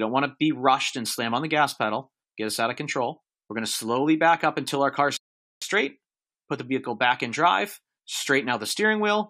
don't want to be rushed and slam on the gas pedal, get us out of control. We're going to slowly back up until our car's straight, put the vehicle back in drive, straighten out the steering wheel,